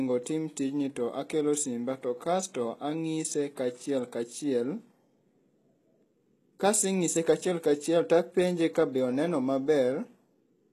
otim tijni to akelo simba to kasto ang'ise kachiel kachiel. Kaseng'ise kachiel kachiel tapenje ka be oneno maber.